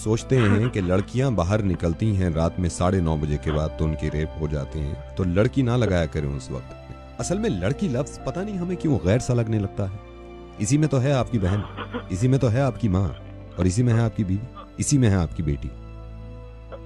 सोचते हैं कि लड़कियां बाहर निकलती हैं रात में साढ़े नौ बजे के बाद तो उनकी रेप हो जाते हैं तो लड़की ना लगाया करें उस वक्त असल में लड़की लफ्ज पता नहीं हमें क्यों गैर सा लगने लगता है इसी में तो है आपकी बहन इसी में तो है आपकी माँ और इसी में है आपकी बीवी इसी में है आपकी बेटी